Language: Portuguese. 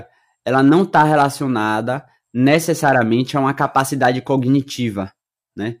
ela não está relacionada necessariamente a uma capacidade cognitiva, né?